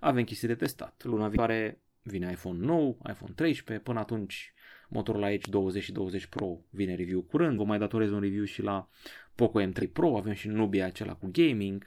Avem chestii de testat. Luna viitoare vine iPhone nou, iPhone 13, până atunci la aici 20 și 20 Pro vine review curând, vă mai datorez un review și la Poco M3 Pro, avem și Nubia acela cu gaming,